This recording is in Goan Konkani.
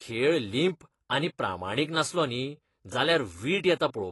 खेळ लींप आनी प्रामाणीक नासलो न्ही, जाल्यार वीट येता पळोवपाक.